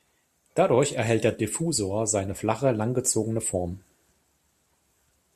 Dadurch erhält der Diffusor seine flache, langgezogene Form.